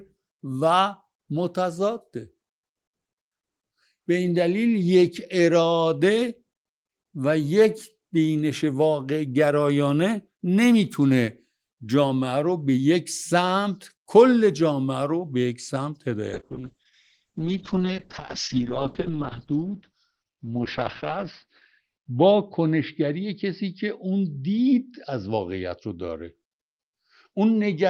و متضاده به این دلیل یک اراده و یک بینش واقع گرایانه نمیتونه جامعه رو به یک سمت کل جامعه رو به یک سمت هدایت کنه میتونه تاثیرات محدود مشخص با کنشگری کسی که اون دید از واقعیت رو داره اون نگرش